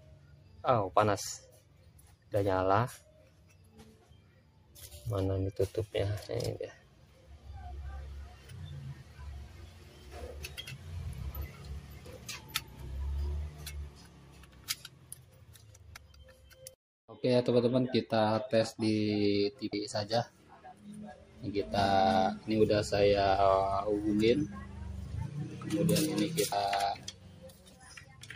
oh panas udah nyala mana ditutupnya ini dia Oke ya, teman-teman kita tes di TV saja. kita ini udah saya hubungin. Kemudian ini kita